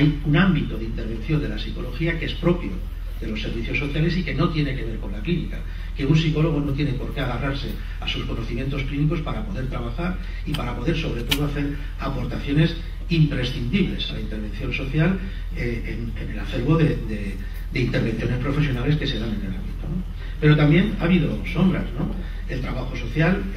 hay un ámbito de intervención de la psicología que es propio de los servicios sociales y que no tiene que ver con la clínica, que un psicólogo no tiene por qué agarrarse a sus conocimientos clínicos para poder trabajar y para poder sobre todo hacer aportaciones imprescindibles la intervención social eh, en, el acervo de intervenciones profesionales que se dan en el ámbito. Pero también ha habido sombras, ¿no? El trabajo social